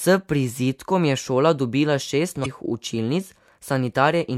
S prizidkom je šola dobila šest novih učilnic, sanitarije